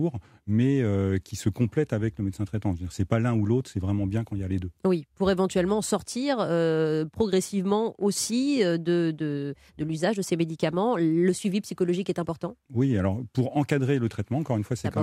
mais qui se complète avec le médecin traitant. Ce n'est pas l'un ou l'autre, c'est vraiment bien quand il y a les deux. Oui, pour éventuellement sortir progressivement aussi euh, de, de, de l'usage de ces médicaments. Le suivi psychologique est important Oui, alors pour encadrer le traitement, encore une fois, c'est ah quand